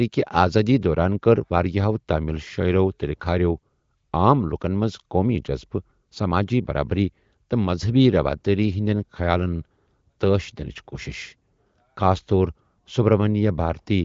تحریک آزادی دوران کٔر واریاہَو تامِل شاعرو تہٕ لِکھارو عام لوکَن منٛز قومی جذبہٕ، سمٲجی برابری، تہٕ مزہبی روادٲری ہندین خیالن تٲش دِنٕچہِ کوُشِش، خاص طور سبرامنیا بھاتھی